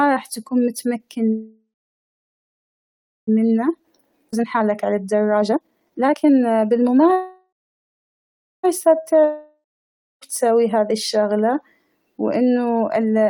راح تكون متمكن منه توزن حالك على الدراجة ، لكن بالممارسة تعرف تساوى هادى الشغلة ، وإنه ال